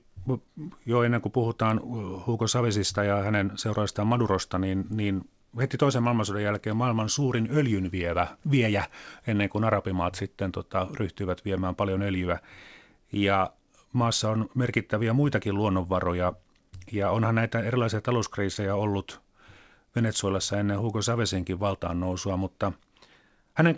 jo ennen kuin puhutaan Hugo Savesista ja hänen seuraajastaan Madurosta, niin, niin heti toisen maailmansodan jälkeen maailman suurin öljyn vievä, viejä, ennen kuin arabimaat sitten tota, ryhtyivät viemään paljon öljyä. Ja maassa on merkittäviä muitakin luonnonvaroja, ja onhan näitä erilaisia talouskriisejä ollut Venezuelassa ennen Hugo Savesinkin valtaan nousua, mutta hänen